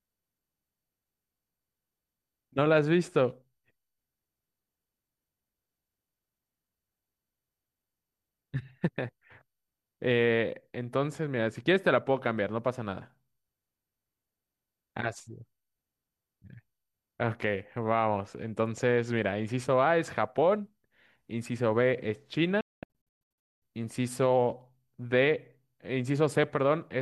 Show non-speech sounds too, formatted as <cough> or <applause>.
¿No la has visto? <laughs> Eh, entonces, mira, si quieres te la puedo cambiar, no pasa nada. Ah, sí. Ok, vamos. Entonces, mira, inciso A es Japón, inciso B es China, inciso D, eh, inciso C, perdón, es